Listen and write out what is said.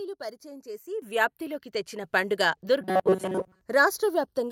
పరిచయం చేసి వ్యాప్తిలోకి తెచ్చిన పండుగ దుర్గాపూజను రాష్ట్ర వ్యాప్తంగా